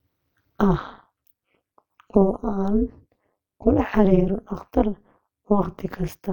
ah oo aan kula xiriiro dhakhtar waqti kasta,